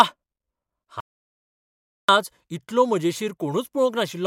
केन्नाच इतलो मजेशीर कोणूच पळोवंक नाशिल्लो